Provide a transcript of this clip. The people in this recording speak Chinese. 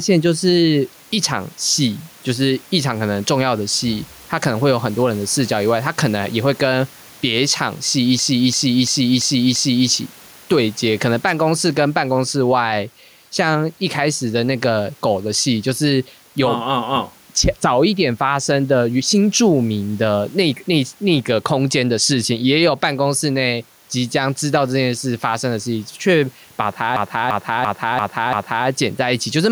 现就是。一场戏就是一场可能重要的戏，它可能会有很多人的视角以外，它可能也会跟别场戏一起对接。可能办公室跟办公室外，像一开始的那个狗的戏，就是有嗯嗯，前早一点发生的与新著名的那那那个空间的事情，也有办公室内。即将知道这件事发生的事情，却把它剪在一起，就是